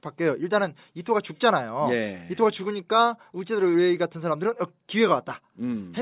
바뀌어요. 일단은 이토가 죽잖아요. 예. 이토가 죽으니까 우체대로 의웨이 같은 사람들은 어, 기회가 왔다 음.